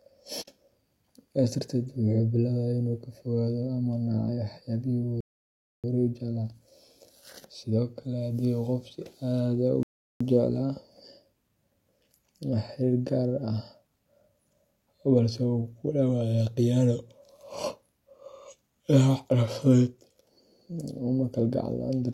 Sidaas darteed, wuxuu bilaabaa inuu ka fogaado ama nacay waxyaabihii uu horey u jeclaa. Sidaas oo kale, haddii qof uu si aad ah u jeclaa xiriir gaar ah balse uu ku dhammaaday khiyaano, dhaawac nafsadeed, ama kalgacal la’aan,